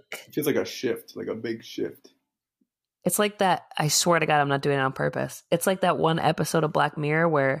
it's like a shift, like a big shift. It's like that. I swear to God, I'm not doing it on purpose. It's like that one episode of Black Mirror where